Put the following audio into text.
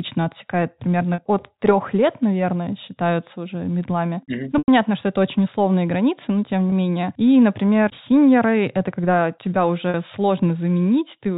обычно отсекает примерно от трех лет, наверное, считаются уже медлами. Mm-hmm. Ну, понятно, что это очень условные границы, но ну, тем не менее. И, например, синьоры — это когда тебя уже сложно заменить, ты